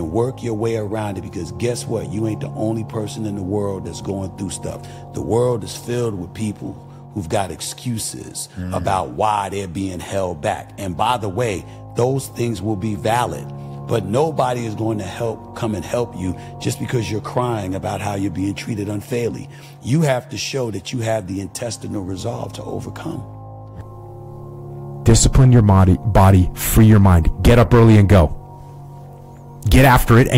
work your way around it because guess what? You ain't the only person in the world that's going through stuff. The world is filled with people who've got excuses mm. about why they're being held back. And by the way, those things will be valid. But nobody is going to help come and help you just because you're crying about how you're being treated unfairly. You have to show that you have the intestinal resolve to overcome. Discipline your body, body, free your mind. Get up early and go. Get after it and